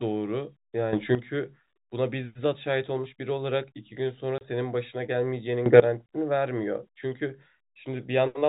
doğru. Yani çünkü buna bizzat şahit olmuş biri olarak iki gün sonra senin başına gelmeyeceğinin garantisini vermiyor. Çünkü şimdi bir yandan